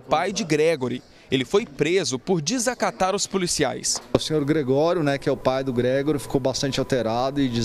pai de Gregory. Ele foi preso por desacatar os policiais. O senhor Gregório, né, que é o pai do Gregório, ficou bastante alterado e